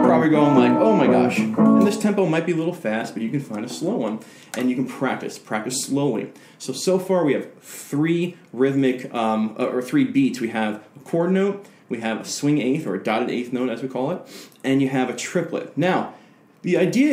probably going like tempo might be a little fast, but you can find a slow one and you can practice, practice slowly. So, so far we have three rhythmic, um, uh, or three beats. We have a chord note, we have a swing eighth or a dotted eighth note as we call it, and you have a triplet. Now, the idea